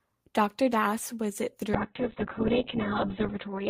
Doctor Das was the director of the Kodaikanal observatory